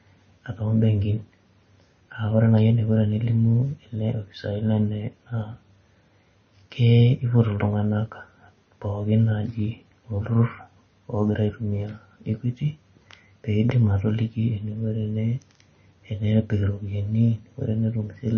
toombenkii ,kiturur iltunganak peedim atoliki piishoyo ilooni